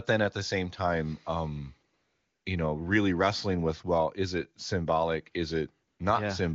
then at the same time, um, you know, really wrestling with, well, is it symbolic? Is it not yeah,